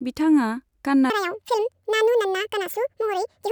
बिथाङा कान्नाड़ायाव फिल्म 'नानू नन्ना कनासू' महरै